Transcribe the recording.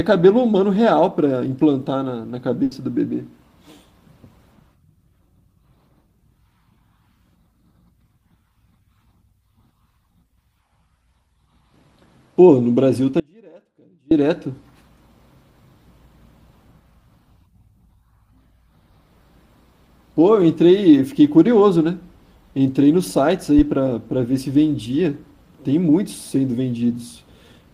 cabelo humano real pra implantar na, na cabeça do bebê. Pô, no Brasil tá direto. Pô, eu entrei, eu fiquei curioso, né? Entrei nos sites aí pra, pra ver se vendia. Tem muitos sendo vendidos.